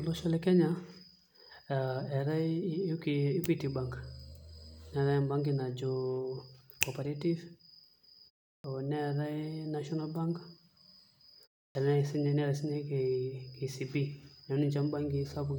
tolosho le Kenya eetai Equity Bank neetai embenki najo Coperative neetai National Bank neetai siinye KCB, neeku ninche mbenkii sapukin